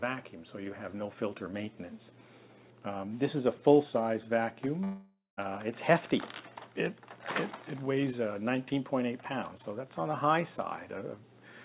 vacuum, so you have no filter maintenance. Um, this is a full-size vacuum. Uh, it's hefty. It, it, it weighs 19.8 uh, pounds pounds, so that's on the high side, of,